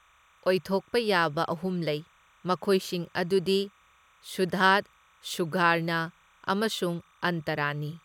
ꯑꯣꯏꯊꯣꯛꯄ ꯌꯥꯕ ꯑꯍꯨꯝ ꯂꯩ, ꯃꯈꯣꯏꯁꯤꯡ ꯑꯗꯨꯗꯤ ꯁꯨꯗꯙ, ꯁꯥꯙꯥꯔꯅꯥ ꯑꯃꯁꯨꯡ ꯑꯟꯇꯔꯥꯅꯤ꯫